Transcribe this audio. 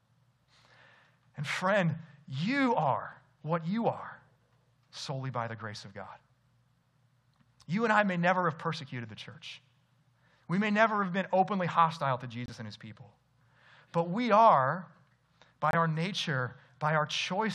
And friend, you are what you are solely by the grace of God. You and I may never have persecuted the church. We may never have been openly hostile to Jesus and his people. But we are, by our nature, by our choices,